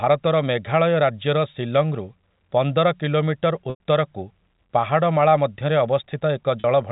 ଭାରତର ମେଘାଳୟ ରାଜ୍ୟର ଶିଲଂରୁ ପନ୍ଦର କିଲୋମିଟର ଉତ୍ତରକୁ ପାହାଡ଼ମାଳା ମଧ୍ୟରେ ଅବସ୍ଥିତ ଏକ ଜଳଭଣ୍ଡାର